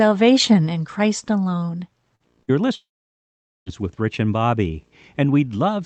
salvation in Christ alone. You're listening with Rich and Bobby, and we'd love